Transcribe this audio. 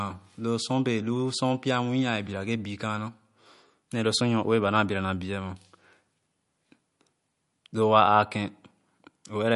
lo sor biikaana nalle lo sor nyorue ba naa bira naabii ama lowaa aakẽn o eye